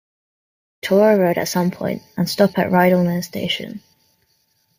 travel along Victoria Road at some point and stop at Rydalmere Station.